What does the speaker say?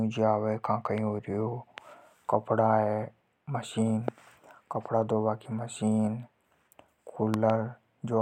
चाले। कपड़ा धोबा की मशीन। कूलर